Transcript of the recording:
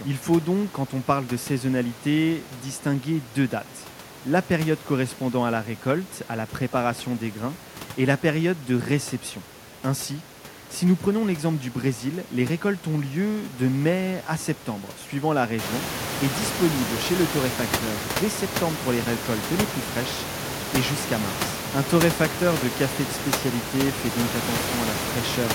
Il faut donc, quand on parle de saisonnalité, distinguer deux dates. La période correspondant à la récolte, à la préparation des grains, et la période de réception. Ainsi, si nous prenons l'exemple du Brésil, les récoltes ont lieu de mai à septembre, suivant la région, et disponibles chez le torréfacteur dès septembre pour les récoltes les plus fraîches et jusqu'à mars. Un torréfacteur de café de spécialité fait donc attention à la fraîcheur